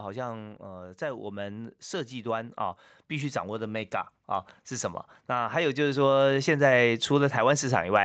好像呃，在我们设计端啊必须掌握的 make up 啊是什么？那还有就是说，现在除了台湾市场以外，